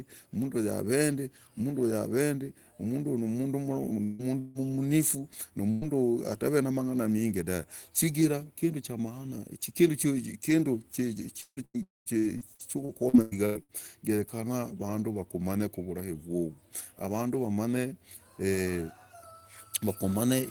mundu uyu ave ndi. mundu uyu ni munifu noh ave na mang'ana manyingi dah. chigira kindu kikukonya genyekana vandu vamanye vurai vovo. Vandu vamanye